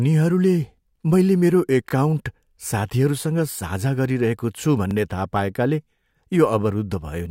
उनीहरूले मैले मेरो एकाउन्ट साथीहरूसँग साझा गरिरहेको छु भन्ने थाहा पाएकाले यो अवरुद्ध भयो